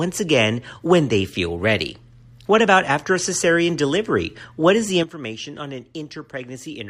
once again when they feel ready. What about after a cesarean delivery? What is the information on an interpregnancy